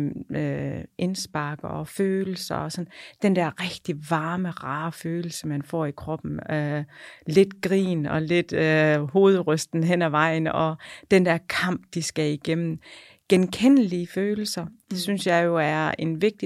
øh, indspark og følelser, og sådan den der rigtig varme, rare følelse, man får i kroppen. Øh, lidt grin og lidt øh, hovedrysten hen ad vejen, og den der kamp, de skal igennem genkendelige følelser. Det mm. synes jeg jo er en vigtig